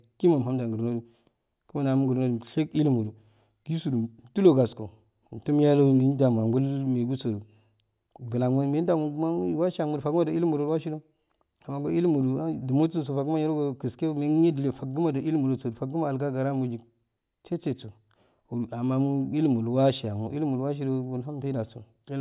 uakima umhanta grnoju kmani ahamu grnoju umchegi ilumuje jisuju umjilo gasko umtoyal megin jamo agolmeki soju bulum megindamu ma iwasi amudu fagma jo ilumu wasido amma ko ilumuju jumosunso fagma eurosokiskifagma jo ilumujosu tagma aigagaramujoyik seso jo uro amma ilumu wasi amo ilumu jo bulhan faijaso chalogo